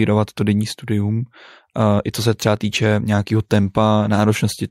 kopírovat to denní studium. I co se třeba týče nějakého tempa, náročnosti